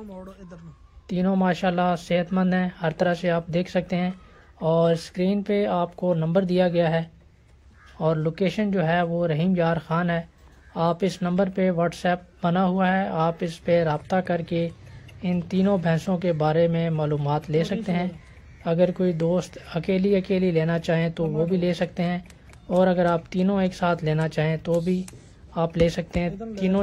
तीनों माशाल्लाह सेहतमंद हैं हर तरह से आप देख सकते हैं और स्क्रीन पे आपको नंबर दिया गया है और लोकेशन जो है वो रहीम यार ख़ान है आप इस नंबर पे व्हाट्सएप बना हुआ है आप इस पर रबता करके इन तीनों भैंसों के बारे में मालूम ले हाँ सकते हैं अगर कोई दोस्त अकेली अकेली लेना चाहें तो वो भी ले सकते हैं और अगर आप तीनों एक साथ लेना चाहें तो भी आप ले सकते हैं तीनों